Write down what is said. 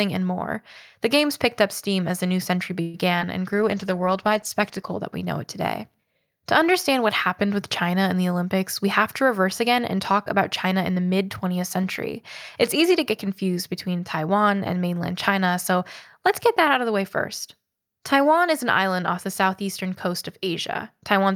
and more. The Games picked up steam as the new century began and grew into the worldwide spectacle that we know it today. To understand what happened with China in the Olympics, we have to reverse again and talk about China in the mid 20th century. It's easy to get confused between Taiwan and mainland China, so let's get that out of the way first. Taiwan is an island off the southeastern coast of Asia. Taiwan's